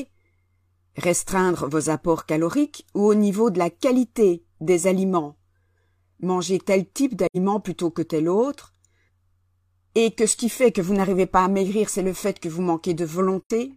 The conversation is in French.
restreindre vos apports caloriques, ou au niveau de la qualité des aliments, manger tel type d'aliment plutôt que tel autre, et que ce qui fait que vous n'arrivez pas à maigrir, c'est le fait que vous manquez de volonté,